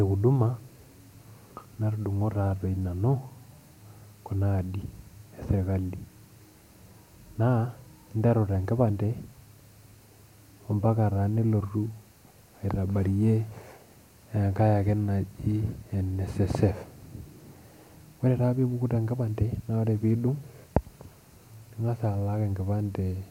euduma natudung'o taatoi nanu kuna aadi esirkali naa interu tenkipande ompaka taa nilotu aitabarie enkae ake naji NSSF ore taa piipuku tenkipande naa ore piidung ning'as alak enkipande